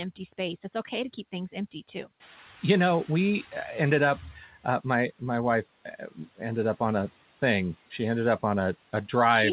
empty space. It's okay to keep things empty too. You know, we uh, ended up uh, my my wife uh, ended up on a thing. She ended up on a, a drive. She